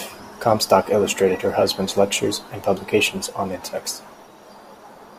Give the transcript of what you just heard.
Comstock illustrated her husband's lectures and publications on insects.